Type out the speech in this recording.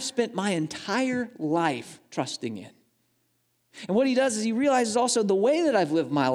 spent my entire life trusting in. And what he does is he realizes also the way that I've lived my